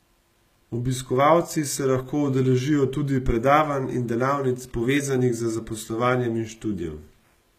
Obiskovalci se lahko udeležijo tudi predavanj in delavnic, povezanih z zaposlovanjem in študijem.